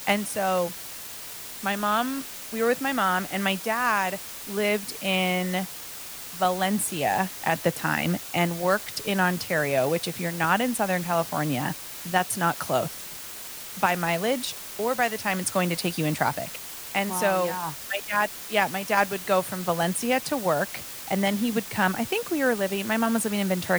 And so my mom, we were with my mom and my dad lived in Valencia at the time and worked in Ontario, which if you're not in Southern California, that's not close by mileage or by the time it's going to take you in traffic. And wow, so yeah. my dad, yeah, my dad would go from Valencia to work and then he would come. I think we were living, my mom was living in Ventura